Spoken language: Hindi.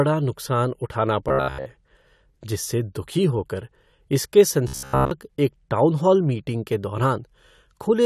बड़ा नुकसान उठाना पड़ा है जिससे दुखी होकर इसके संस्थापक एक टाउनहॉल मीटिंग के दौरान खुले